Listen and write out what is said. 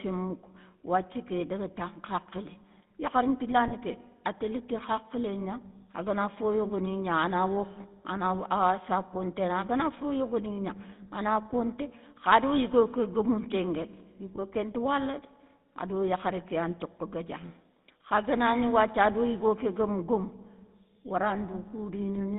mouke, wathia ké daga tan khakilé. Yakhari mpilandé ké, a télé ti khakilé gna. A ga na fo yogo ni nia a na wokhe, a na wassé a conténe, a ga na fo yogo ni nia a na conté. Kha a do yigo ké guémounté nguéne, yigo ké nta wala dé, a do yakharé ké ya ntoko gadianŋa. Kha ga gni wathia a do yigo ké guéme gome, warandou kou rine